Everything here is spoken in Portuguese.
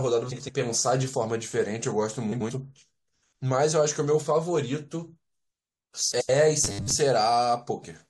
rodada você tem que pensar de forma diferente, eu gosto muito. Mas eu acho que o meu favorito é e sempre será poker.